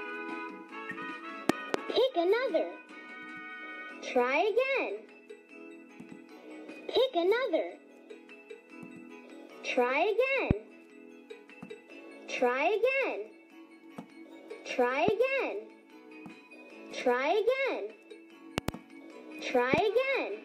Pick another. Try again. Pick another. Try again. Try again. Try again. Try again. Try again.